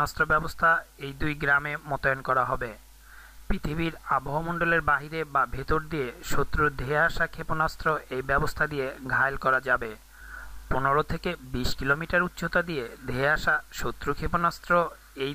ব্যবস্থা এই দুই গ্রামে মোতায়েন করা হবে পৃথিবীর আবহমণ্ডলের বাহিরে বা ভেতর দিয়ে শত্রুর ধেয়ে আসা ক্ষেপণাস্ত্র এই ব্যবস্থা দিয়ে ঘায়ল করা যাবে পনেরো থেকে ২০ কিলোমিটার উচ্চতা দিয়ে ধেয়ে আসা শত্রু ক্ষেপণাস্ত্র এই